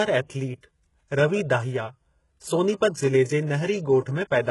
athlete, Ravi Dahiya, Sonipat ज़िले जे नहरी ॻोठ में पैदा